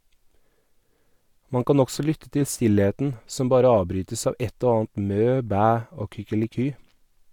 Man kan også lytte til stillheten , som bare avbrytes av ett og annet mø, bæ og kykeliky.